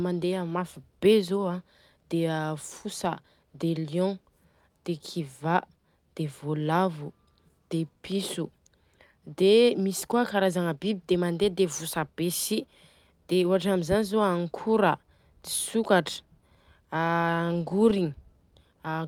mandeha mafy be zô an dia a fosa, dia kiva, liogna dia kiva, dia vôlavo dia piso. Dia misy koa karazagna biby dia mandeha dia vosa be si, ohatra amizany zô ankora, sokatra, a angorigna,